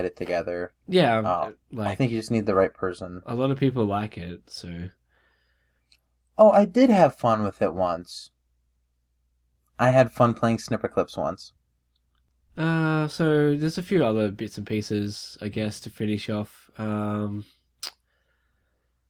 it together. Yeah, um, uh, like, I think you just need the right person. A lot of people like it, so. Oh, I did have fun with it once. I had fun playing Snipperclips once. Uh, so there's a few other bits and pieces, I guess, to finish off. Um,